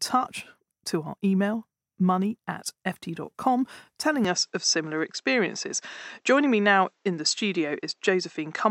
touch to our email money at ft.com telling us of similar experiences. Joining me now in the studio is Josephine